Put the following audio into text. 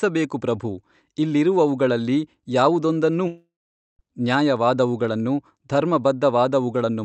ಕ್ಷಮಿಸಬೇಕು ಪ್ರಭೂ, ಇಲ್ಲಿರುವವುಗಳಲ್ಲಿ ಯಾವುದೊಂದನ್ನೂ ನ್ಯಾಯವಾದವುಗಳನ್ನು, ಧರ್ಮಬದ್ಧವಾದವುಗಳನ್ನು